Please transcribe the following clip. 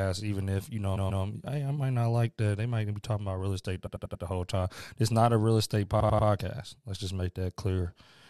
even if you know I, I might not like that. They might be talking about real estate the whole time. It's not a real estate podcast. Let's just make that clear